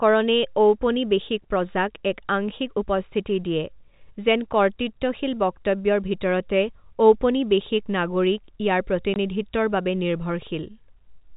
অনুকৰণে ঔপনিৱেশিক প্ৰজাক এক আংশিক উপস্থিতি দিয়ে, যেন কৰ্তৃত্বশীল বক্তব্যৰ ভিতৰতে 'ঔপনিৱেশিক নাগৰিক' ইয়াৰ প্ৰতিনিধিত্বৰ বাবে নিৰ্ভৰশীল।